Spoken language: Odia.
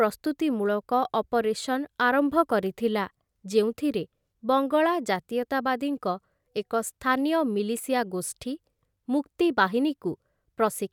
ପ୍ରସ୍ତୁତିମୂଳକ ଅପରେସନ ଆରମ୍ଭ କରିଥିଲା, ଯେଉଁଥିରେ ବଙ୍ଗଳା ଜାତୀୟତାବାଦୀଙ୍କ ଏକ ସ୍ଥାନୀୟ ମିଲିସିଆ ଗୋଷ୍ଠୀ 'ମୁକ୍ତି ବାହିନୀ'କୁ ପ୍ରଶିକ୍ଷଣ